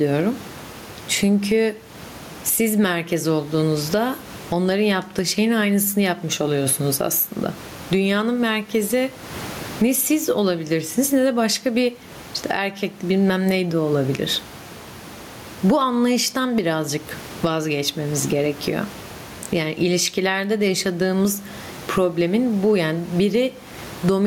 diyorum? Çünkü siz merkez olduğunuzda onların yaptığı şeyin aynısını yapmış oluyorsunuz aslında. Dünyanın merkezi ne siz olabilirsiniz ne de başka bir işte erkekli bilmem neydi olabilir. Bu anlayıştan birazcık vazgeçmemiz gerekiyor. Yani ilişkilerde de yaşadığımız problemin bu yani biri